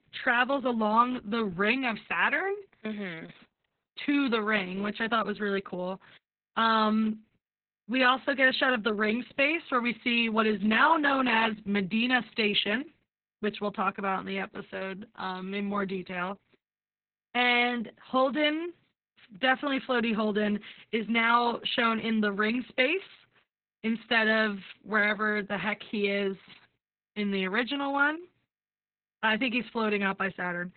travels along the ring of saturn mm-hmm. to the ring which i thought was really cool um we also get a shot of the ring space where we see what is now known as Medina Station, which we'll talk about in the episode um, in more detail. And Holden, definitely Floaty Holden, is now shown in the ring space instead of wherever the heck he is in the original one. I think he's floating out by Saturn.